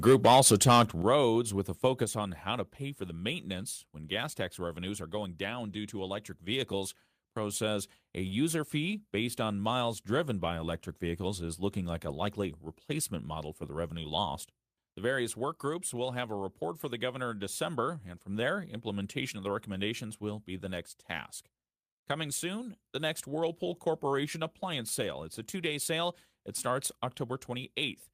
group also talked roads with a focus on how to pay for the maintenance when gas tax revenues are going down due to electric vehicles. Proos says a user fee based on miles driven by electric vehicles is looking like a likely replacement model for the revenue lost the various work groups will have a report for the governor in December, and from there, implementation of the recommendations will be the next task. Coming soon, the next Whirlpool Corporation appliance sale. It's a two day sale. It starts October 28th.